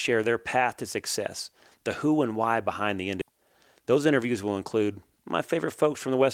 share their path to success, the who and why behind the Those interviews will include my favorite folks from the Western